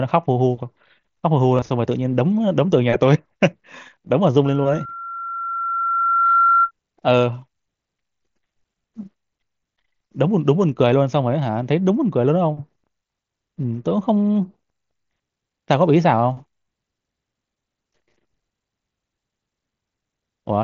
nó khóc hu hu khóc hu hu xong rồi tự nhiên đấm đấm từ nhà tôi đấm vào rung lên luôn đấy ờ đúng buồn- đúng buồn cười luôn xong rồi hả thấy đúng buồn cười luôn đó không ừ, tôi cũng không thà có bị sao không ủa